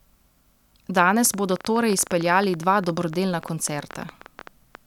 Danes bodo torej izpeljali dva dobrodelna koncerta.